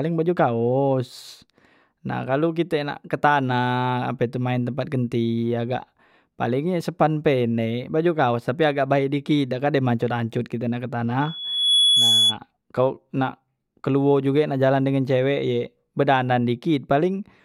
paleng baju kaos nah kalu kite nak ke tanah apetu main tempat genti agak paling sepan pendek baju kaos tapi agak baek dikit dak kade mancot ancot kite nak ke tanah nah kao nak keluo juge nak jalan dengan cewe ye bedandan dikit paling